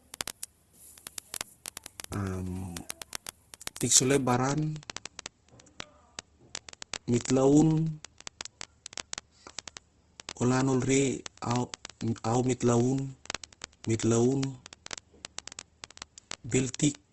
Tik salo ep baran mit bun ol lan ol re au mit laun mit laun bel tik